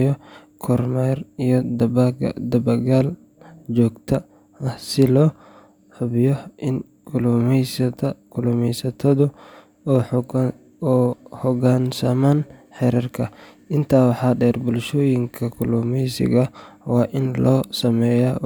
kormeer iyo dabagal joogto ah si loo hubiyo in kalluumeysatadu u hoggaansamaan xeerarka. Intaa waxaa dheer, bulshooyinka kalluumeysiga waa in loo sameeyaa